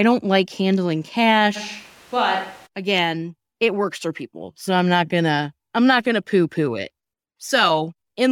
don't like handling cash, but again, it works for people. So I'm not going to I'm not going to poo poo it. So, in